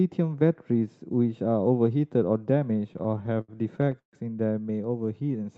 lithium batteries which are overheated or damaged or have defects in them may overheat and